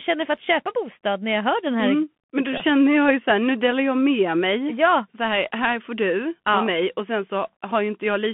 känner för att köpa bostad när jag hör den här. Mm. Men typ då känner jag ju så här, nu delar jag med mig. Ja. Så här, här får du ja. av mig och sen så har ju inte jag